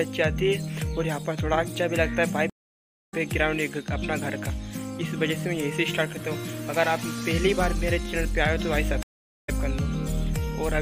अच्छी आती है और यहाँ पर थोड़ा अच्छा भी लगता है भाई बैकग्राउंड अपना घर का इस वजह से मैं यहीं से स्टार्ट करता हूँ अगर आप पहली बार मेरे चैनल पर आए हो तो भाई सब्सक्राइब कर लो और